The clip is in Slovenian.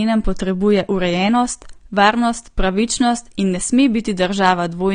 njenem potrebuje urejenost, varnost, pravičnost in ne sme biti država